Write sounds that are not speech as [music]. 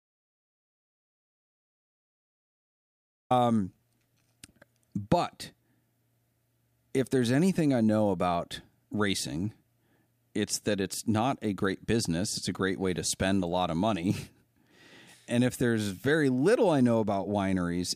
Um, but if there's anything I know about racing, it's that it's not a great business. It's a great way to spend a lot of money. [laughs] And if there's very little I know about wineries,